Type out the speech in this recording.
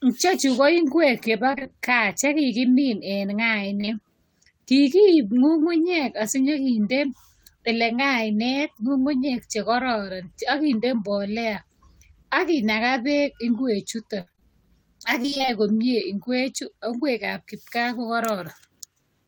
Ichechu ko ingwek chebo kipkaa che kigimin en ngainet. Kikiip ngungunyek asinyekinde ole ngainet kungungunyek che kororon, akinde mbolea ak kinaga beek ingwechuton. Ak kiyai komie ingwechu, ago ingwekab kipkaa ko gororon.